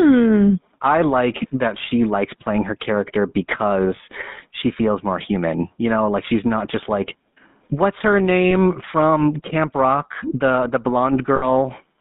Hmm. I like that she likes playing her character because she feels more human. You know, like she's not just like what's her name from Camp Rock, the the blonde girl